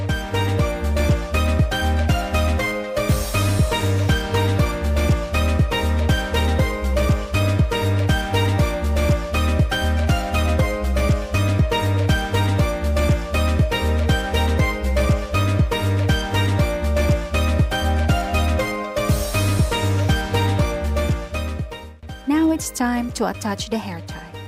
it's time to attach the hair tie.